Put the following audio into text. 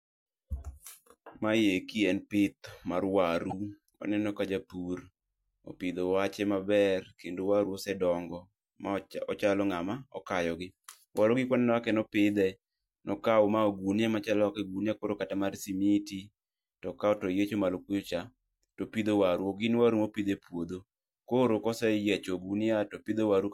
Ma eki en pith mar waru. Aneno ka japur opidho wache maber kendo waru osedongo mochalo ng'ama okayogi. Warugi kwaneno kaka nopidhe, nokawo ogunia koro kata mar simiti, to okawo to oyiecho malo kucha, topidhe waru. Ok gin waru mopidh e puodho. Koro koseyiecho ogunia to opidhe waru